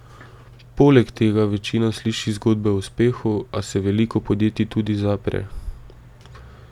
Poleg tega večina sliši zgodbe o uspehu, a se veliko podjetij tudi zapre.